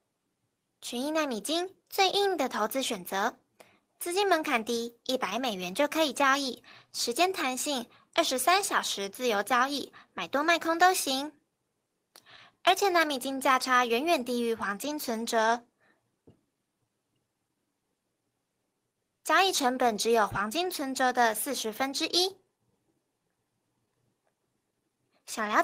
群益纳米金最硬的投资选择，资金门槛低，一百美元就可以交易，时间弹性，二十三小时自由交易，买多卖空都行。而且纳米金价差远远低于黄金存折，交易成本只有黄金存折的四十分之一。想了